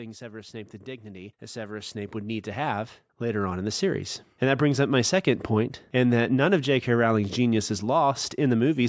Severus Snape the dignity that Severus Snape would need to have later on in the series. And that brings up my second point, and that none of J.K. Rowling's genius is lost in the movies